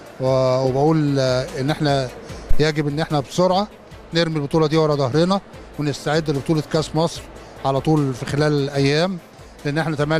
وبقول آه، ان احنا يجب ان احنا بسرعه نرمي البطوله دي ورا ظهرنا ونستعد لبطوله كاس مصر على طول في خلال الايام لان احنا